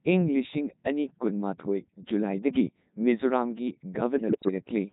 ꯏꯪ ꯂꯤꯁꯤꯡ ꯑꯅꯤ ꯀꯨꯟ ꯃꯥꯊꯣꯏ ꯖꯨꯂꯥꯏꯗꯒꯤ ꯃꯤꯖꯣꯔꯥꯝꯒꯤ ꯒꯚꯔꯅꯔ ꯑꯣꯏꯔꯛꯂꯤ꯫